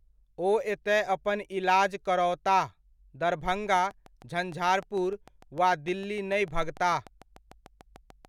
ओ एतय अपन इलाज करओताह, दरभङ्गा, झंझारपुर वा दिल्ली नहि भगताह।